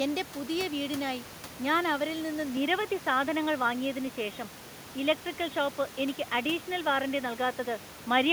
എന്‍റെ പുതിയ വീടിനായി ഞാൻ അവരിൽ നിന്ന് നിരവധി സാധനങ്ങൾ വാങ്ങിയതിന് ശേഷം ഇലക്ട്രിക്കൽ ഷോപ്പ് എനിക്ക് അഡിഷണൽ വാറന്‍റി നൽകാത്തത്